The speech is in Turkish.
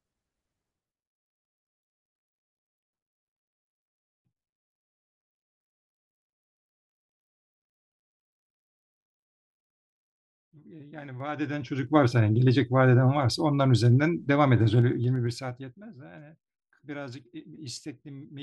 Yani vaat eden çocuk varsa, yani gelecek vaat eden varsa onların üzerinden devam ederiz. Öyle 21 saat yetmez de yani birazcık istekli, meyilli